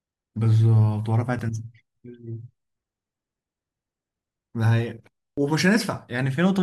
بالظبط ورا فيها التنسيق ده هي ومش هندفع يعني في نقطة